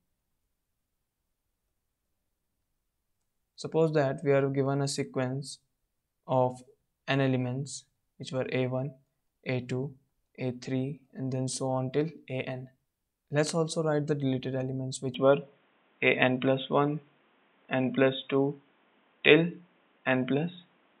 suppose that we are given a sequence of n elements which were a1 a2 a3 and then so on till an let's also write the deleted elements which were an plus 1 n plus 2 till n plus